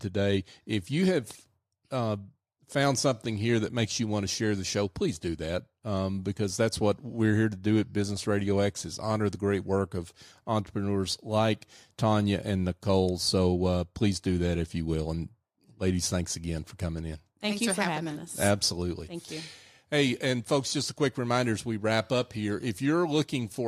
today. If you have uh, found something here that makes you want to share the show, please do that um, because that's what we're here to do at Business Radio X is honor the great work of entrepreneurs like Tanya and Nicole. So uh, please do that if you will. And ladies, thanks again for coming in. Thank you for, having us. Absolutely. Thank you. Hey, and folks, just a quick reminder as we wrap up here. If you're looking for